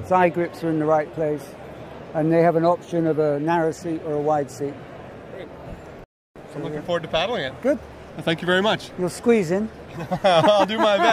thigh grips are in the right place and they have an option of a narrow seat or a wide seat. Great. So I'm looking forward to paddling it. Good. Well, thank you very much. You'll squeeze in. I'll do my